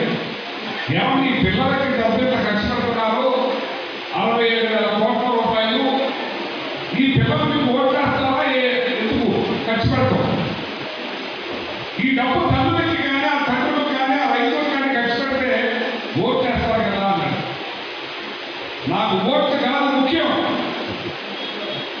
ఏమని పిల్లలకి నాకు ఓట్ల కాదు ముఖ్యం